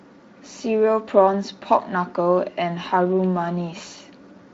Cereal Prawns Pork Knuckle and Harum Manis